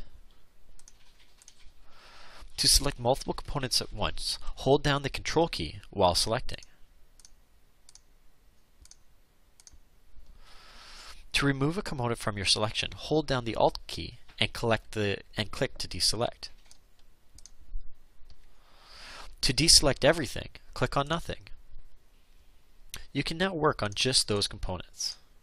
To select multiple components at once, hold down the Control key while selecting. To remove a component from your selection, hold down the Alt key and, the, and click to deselect. To deselect everything, click on Nothing. You can now work on just those components.